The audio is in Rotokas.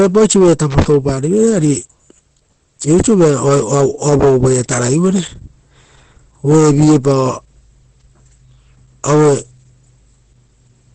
viapau eisi voea tapo touparivere eari viapau oisio oavuavuvaia tarai uvere; uvare vi epao